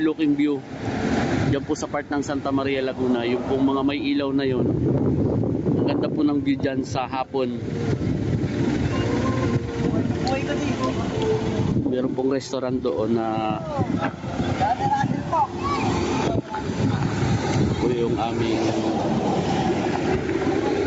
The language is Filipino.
overlooking view. Diyan po sa part ng Santa Maria Laguna, yung pong mga may ilaw na yon. Ang ganda po ng view dyan sa hapon. meron pong restaurant doon na po yung aming